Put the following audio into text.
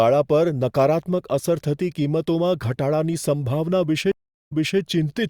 ગાળા પર નકારાત્મક અસર થતી કિંમતોમાં ઘટાડાની સંભાવના વિશે ચિંતિત